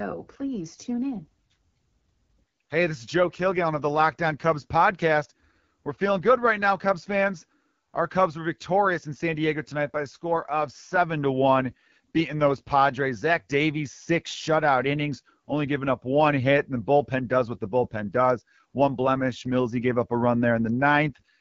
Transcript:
So please tune in. Hey, this is Joe Kilgallen of the Locked On Cubs podcast. We're feeling good right now, Cubs fans. Our Cubs were victorious in San Diego tonight by a score of 7 to 1 beating those Padres. Zach Davies, six shutout innings, only giving up one hit, and the bullpen does what the bullpen does. One blemish. Millsy gave up a run there in the ninth.